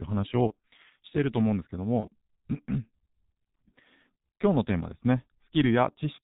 いう話をしていると思うんですけども、今日のテーマですね。スキルや知識